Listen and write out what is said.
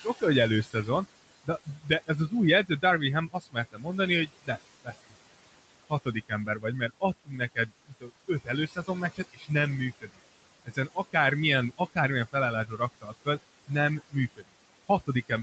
oké, hogy előszezon, de, de ez az új jegyző, Darwin Ham azt merte mondani, hogy de, veszti hatodik ember vagy, mert adtunk neked mit tudom, öt előszezon meccset, és nem működik. Ezen akármilyen, akármilyen felállásra raktak föl, nem működik. Hatodik emberként,